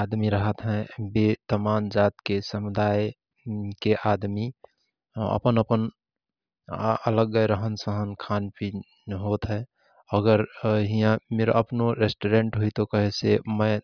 आदमी रहत हयं । बे तमान जातके समुदायके आदमि अपन अपन अलग्गए रहन सहन खानपिन होतहय । अगर हियाँ मिति अपनो रेष्टुरेन्ट हुईतो कहेसे मय